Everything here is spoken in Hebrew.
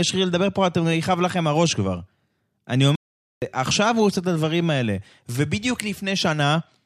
אשחיל לדבר פה, אתם יכאב לכם הראש כבר. אני אומר עכשיו הוא עושה את הדברים האלה. ובדיוק לפני שנה,